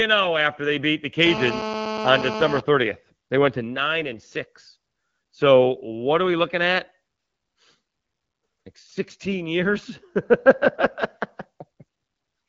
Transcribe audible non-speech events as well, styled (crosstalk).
and 0 after they beat the Cajuns on December 30th. They went to 9 and 6. So what are we looking at? Like 16 years? (laughs)